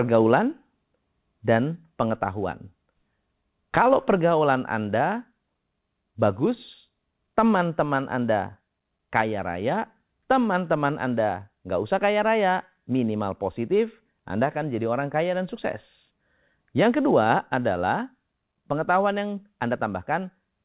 Pergaulan dan pengetahuan. Kalau pergaulan Anda bagus, teman-teman Anda kaya raya, teman-teman Anda nggak usah kaya raya, minimal positif, Anda akan jadi orang kaya dan sukses. Yang kedua adalah pengetahuan yang Anda tambahkan